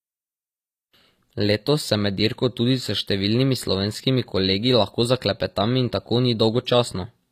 Letos se med dirko tudi s številnimi slovenskimi kolegi lahko zaklepetam in tako ni dolgočasno.